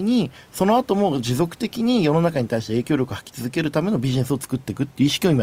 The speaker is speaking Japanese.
にその後も持続的に世の中に対して影響力を吐き続けるためのビジネスを作っていくっていう意識を今